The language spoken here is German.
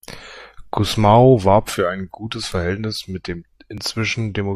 Gusmão warb für ein gutes Verhältnis mit dem inzwischen